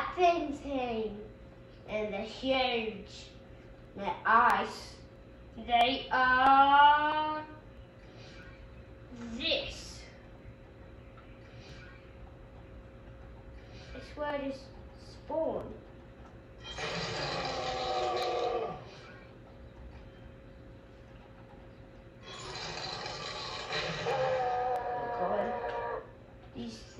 things here, And the huge, the ice, they are this. word is spawn.